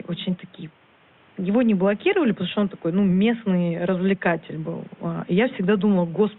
очень такие его не блокировали, потому что он такой, ну, местный развлекатель был. А, и я всегда думала, господи,